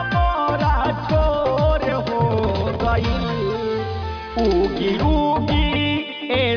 हो गई उगी उगी ए